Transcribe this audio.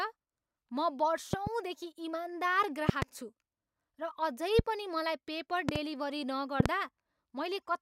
म वर्षौँदेखि ईमानदार ग्राहक छु, र अझै पनि मलाई पेपर डेलिभरी नगर्दा मैले